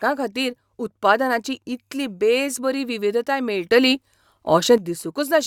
बाळकांखातीर उत्पादनांची इतली बेसबरी विविधताय मेळटली अशें दिसूंकच नाशिल्लें